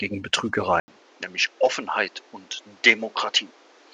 gegen Betrügereien, nämlich Offenheit und Demokratie.